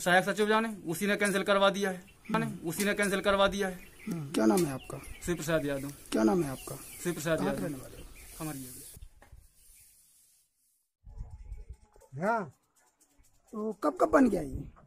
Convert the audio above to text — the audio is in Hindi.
सहायक सचिव जाने उसी ने कैंसिल करवा दिया है हम्म। क्या नाम है आपका श्री प्रसाद यादव कहाँ के रहने वाले हो कमरिया में हाँ तो कब कब बन गया